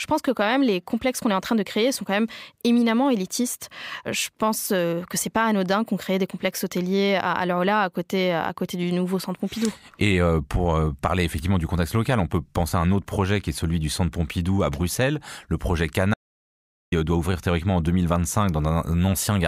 Je pense que quand même les complexes qu'on est en train de créer sont quand même éminemment élitistes. Je pense euh, que c'est pas anodin qu'on crée des complexes hôteliers à, à là à côté euh, à côté du nouveau centre Pompidou. Et euh, pour euh, parler effectivement du contexte local, on peut penser à un autre projet qui est celui du centre Pompidou à Bruxelles, le projet Canal, doit ouvrir théoriquement en 2025 dans un ancien